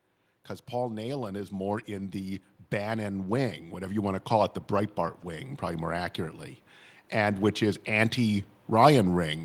because Paul Nehlen is more in the Bannon wing, whatever you want to call it, the Breitbart wing, probably more accurately, and which is anti Ryan ring